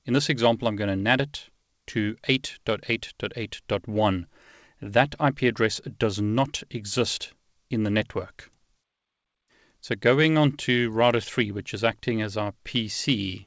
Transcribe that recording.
In this example, I'm going to NAT it to 8.8.8.1. That IP address does not exist in the network. So going on to router 3, which is acting as our PC